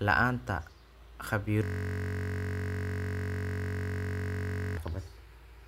La'aanta khabiiro caqabad.